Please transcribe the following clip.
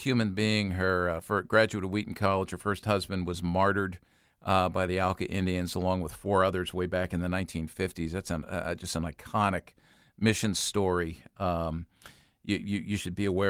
human being. Her uh, for graduate of Wheaton College, her first husband was martyred uh, by the Auca Indians, along with four others way back in the 1950s. That's an, uh, just an iconic mission story. Um, you, you, you, should be aware